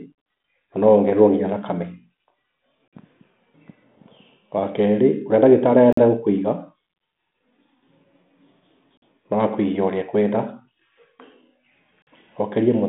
na no ongererwo kinya thakame. Wakerĩ, ũrĩa ndagĩtarĩ arenda gũkũiga, no akũige ũrĩa ekwenda, okĩrie